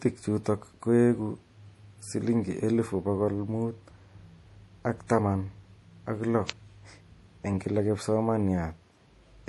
chutok koeku siling elfu pokol mut aktaman ak lo eng kila kipsomaniat